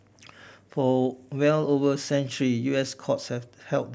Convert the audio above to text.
for well over century U S courts have held